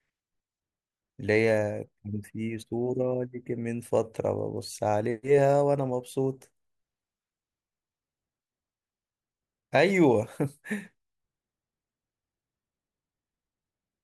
اللي هي كان في صوره ليك من فتره ببص عليها وانا مبسوط ايوه